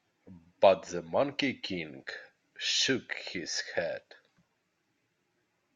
But the Monkey King shook his head.